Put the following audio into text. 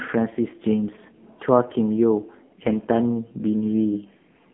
Francis James Chua Kim Yeow and Tay Bin Wee